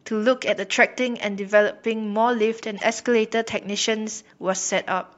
to look at attracting and developing more lift and escalator technicians was set up